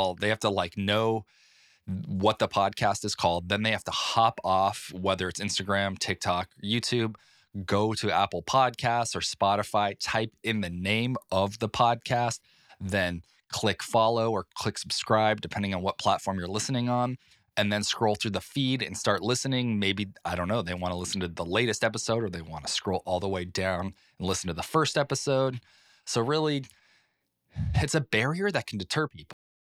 all, they have to like know what the podcast is called. Then they have to hop off, whether it's Instagram, TikTok, YouTube, go to Apple Podcasts or Spotify, type in the name of the podcast, then click follow or click subscribe, depending on what platform you're listening on, and then scroll through the feed and start listening. Maybe, I don't know, they want to listen to the latest episode or they want to scroll all the way down and listen to the first episode. So, really, it's a barrier that can deter people